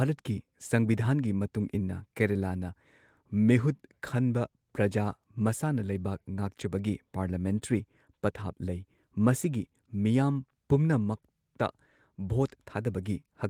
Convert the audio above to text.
ꯚꯥꯔꯠꯀꯤ ꯁꯪꯕꯤꯙꯥꯟꯒꯤ ꯃꯇꯨꯡ ꯏꯟꯅ, ꯀꯦꯔꯂꯥꯅꯥ ꯃꯤꯍꯨꯠ ꯈꯟꯕ ꯄ꯭ꯔꯖꯥ ꯃꯁꯥꯅ ꯂꯩꯕꯥꯛ ꯉꯥꯛꯆꯕꯒꯤ ꯄꯥꯔꯂꯤꯌꯥꯃꯦꯟꯇ꯭ꯔꯤ ꯄꯊꯥꯞ ꯂꯩ꯫ ꯃꯁꯤꯒꯤ ꯃꯤꯌꯥꯝ ꯄꯨꯝꯅꯃꯛꯇ ꯚꯣꯠ ꯊꯥꯗꯕꯒꯤ ꯍꯛ